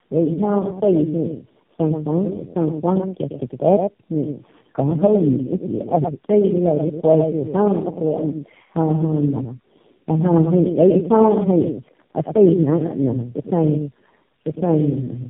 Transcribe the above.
baí óh áh zaái gain san juan quiotepec, ko jau ñi bá shiu oig tsái laig cui shíu la joh á fuo noh joh-joh noh joh jain baih joh ain áh záii náh tsá sein no